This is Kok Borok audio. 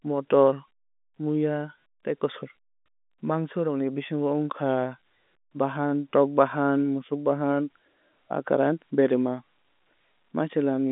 motor muiya kosoi. Mangsorok ni bisingo wngkha wka bahan tok bahan musuk bahan akran berma. Maichwlam